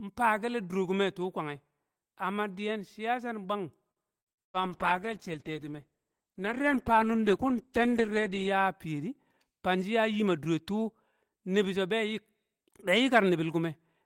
nfaa kelle dure kume a tuu kwangye amma diyen siyasa nbwang fang faa kel shel tetime. Na dire din fa nunde, kun tendi dire din ya a fiye di, fan shi yaan yim a dure tuu nibi le kume